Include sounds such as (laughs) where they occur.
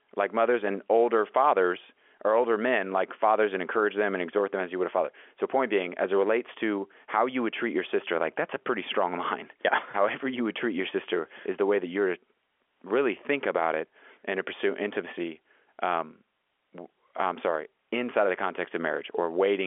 like mothers and older fathers or older men like fathers and encourage them and exhort them as you would a father. So, point being, as it relates to how you would treat your sister, like that's a pretty strong (laughs) line. Yeah. However, you would treat your sister is the way that you're to really think about it and to pursue intimacy. Um, I'm sorry, inside of the context of marriage or waiting